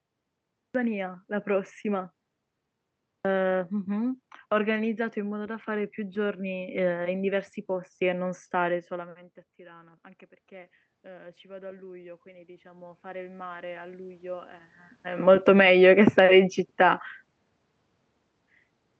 Albania, la prossima. Eh, mhm. Organizzato in modo da fare più giorni eh, in diversi posti e non stare solamente a Tirana, anche perché eh, ci vado a luglio, quindi diciamo fare il mare a luglio è, è molto meglio che stare in città.